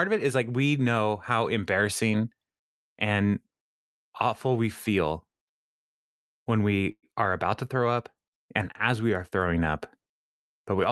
of it is like we know how embarrassing and awful we feel when we are about to throw up and as we are throwing up. But we